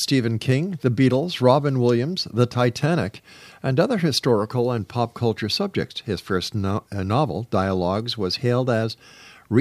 Stephen King, the Beatles, Robin Williams, the Titanic, and other historical and pop culture subjects. His first no- uh, novel, Dialogues, was hailed as